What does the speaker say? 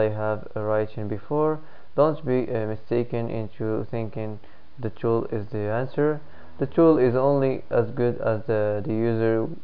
have written before, don't be uh, mistaken into thinking the tool is the answer. The tool is only as good as the, the user,